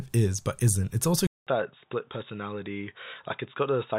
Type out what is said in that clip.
of is, but isn't. It's also got that split personality. Like it's got a